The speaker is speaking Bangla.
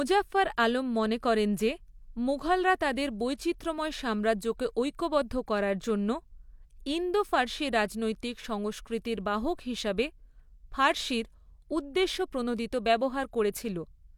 মুজাফফর আলম মনে করেন যে, মুঘলরা তাদের বৈচিত্র্যময় সাম্রাজ্যকে ঐক্যবদ্ধ করার জন্য ইন্দো ফার্সি রাজনৈতিক সংস্কৃতির বাহক হিসাবে ফার্সির উদ্দেশ্যপ্রণোদিত ব্যবহার করেছিল।